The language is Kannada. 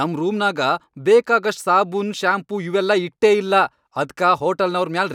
ನಮ್ ರೂಮ್ನಾಗ ಬೇಕಾಗಷ್ಟ್ ಸಾಬೂನ್, ಶಾಂಪೂ ಇವೆಲ್ಲಾ ಇಟ್ಟೇ ಇಲ್ಲಾ, ಅದ್ಕ ಹೋಟಲ್ನವ್ರ್ ಮ್ಯಾಲ್